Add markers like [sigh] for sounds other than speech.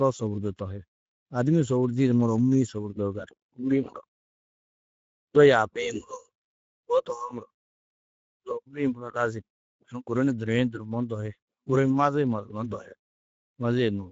sôburdo tohi. Adimmi sôburdi-ĩ di muro ômuri-ĩ sôburdoo gali. Ômuri-ĩ muro to yaabi-ĩ du [unintelligible] to koo muro ômuri-ĩ muro lazim yunu guru ni duriĩ durummo ndohi. Guru ni mazi, mazunno ndohi. Mazîe nuũ,